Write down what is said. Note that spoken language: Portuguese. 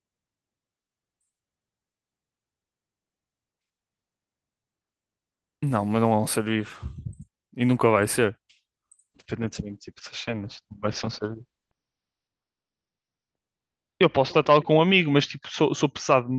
Não, mas não é um ser vivo. E nunca vai ser. Independentemente, tipo, essas cenas. Não vai ser um ser vivo. Eu posso tratá-lo com um amigo, mas, tipo, sou, sou pesado de